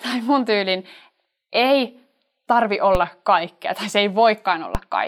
tai mun tyylin ei tarvi olla kaikkea, tai se ei voikaan olla